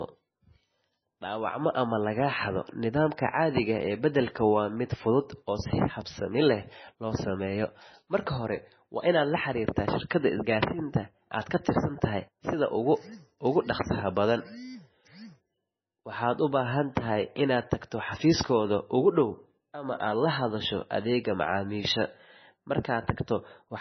dhaawacmo ama lagaa xado, nidaamka caadiga ah ee beddelka waa mid fudud oo si habsami leh loo sameeyo. Marka hore, waa inaad la xiriirtaa shirkadda isgaarsiinta aad ka tirsan tahay sida ugu dhaqsaha badan. Waxaad u baahan tahay inaad tagto xafiiskooda ugu dhow ama aad la hadasho adeegga macaamiisha. Markaad tagto,